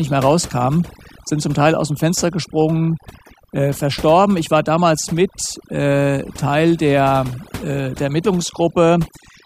nicht mehr rauskamen, sind zum Teil aus dem Fenster gesprungen, äh, verstorben. Ich war damals mit äh, Teil der, äh, der Ermittlungsgruppe.